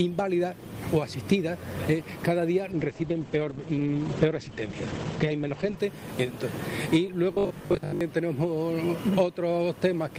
inválidas o asistidas eh, cada día reciben peor, mm, peor asistencia, que hay menos gente. Y, luego pues también tenemos otros temas que